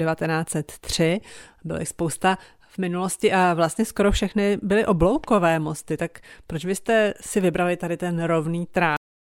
1903, bylo jich spousta v minulosti a vlastně skoro všechny byly obloukové mosty, tak proč byste si vybrali tady ten rovný trámový